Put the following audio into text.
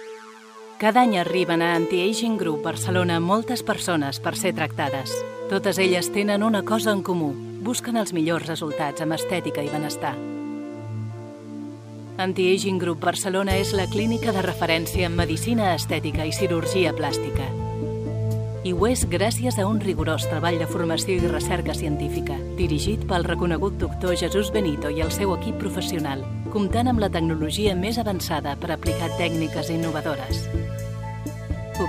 Cada any arriben a Anti-Aging Group Barcelona moltes persones per ser tractades. Totes elles tenen una cosa en comú, busquen els millors resultats amb estètica i benestar. Anti-Aging Group Barcelona és la clínica de referència en medicina estètica i cirurgia plàstica i ho és gràcies a un rigorós treball de formació i recerca científica, dirigit pel reconegut doctor Jesús Benito i el seu equip professional, comptant amb la tecnologia més avançada per aplicar tècniques innovadores,